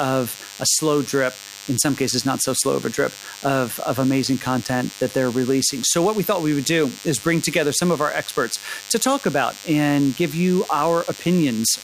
of a slow drip in some cases not so slow of a drip of, of amazing content that they're releasing. So what we thought we would do is bring together some of our experts to talk about and give you our opinions